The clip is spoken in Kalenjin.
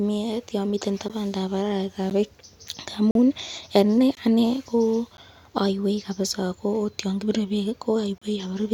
ngamiet yan miten babandab araraitab bek ngamun eng inei ane aywei kabisa, ako